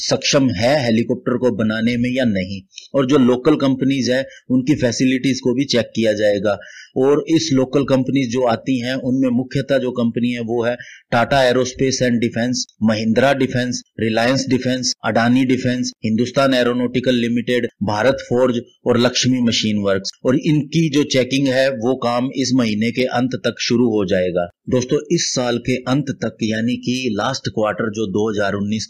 सक्षम है हेलीकॉप्टर को बनाने में या नहीं और जो लोकल कंपनीज है उनकी फैसिलिटीज को भी चेक किया जाएगा और इस लोकल कंपनीज जो आती हैं उनमें मुख्यतः जो कंपनी है वो है Tata aerospace and defence Mahindra defence Reliance defence Adani defence Hindustan aeronautical limited Bharat forge और लक्ष्मी मशीन वर्क और इनकी जो चेकिंग है वो काम इस महीने के अंत तक शुरू हो जाएगा दोस्तों इस साल के अंत तक यानी कि लास्ट क्वार्टर जो दो